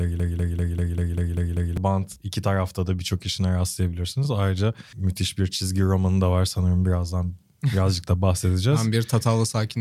işleriyle ve Bant iki tarafta da birçok işine rastlayabilirsiniz. Ayrıca müthiş bir çizgi romanı da var sanırım birazdan Birazcık da bahsedeceğiz. Ben bir Tatavla sakini